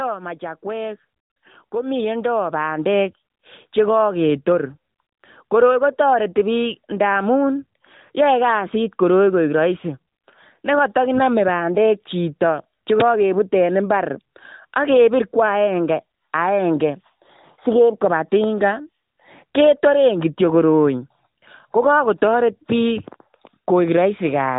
machakweek komii ole ndogo pandeek chekaketoor koroi ko taretii biik ndamuun koroi koyae kazit yae koek Rahisi nekata kiname pandeek chitoo chekakebuut en mbar ak kebiir ko aenge aenge sikeib kobaa tinga ketoreen kityoi koroi ko Kako taret biik koek Rahisi